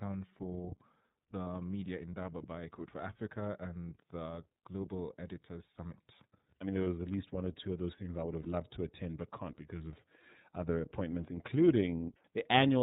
Town for the Media Indaba by Code for Africa and the Global Editors Summit. I mean, there was at least one or two of those things I would have loved to attend but can't because of other appointments, including the annual